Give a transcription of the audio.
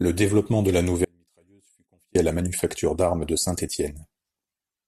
Le développement de la nouvelle à la Manufacture d'armes de Saint-Étienne.